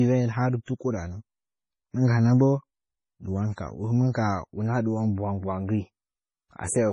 tiveing ha tukurənə nɨnggənəbo hɨmɨn ka una dɨwan bwang bwang gəi a